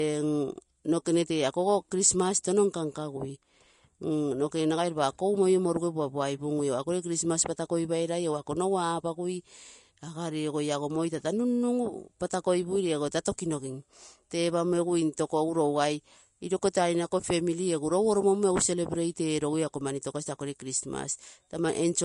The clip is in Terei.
nokekene tee akogo chrismas touno nkoakugui, nokekene nagai lopa akou moie morgue puapuaipungui egu ako chrismas patakoipairai egu akonogu apagui aga lego lago moi tata nunnungu patakoipui lego tata tokinogim, tepamo egu intoko egu lougai iko tainoro ako family egu lou oromommo egu celebrating eetogigui ako mani tokasi akogere chrismas taa ama enjoy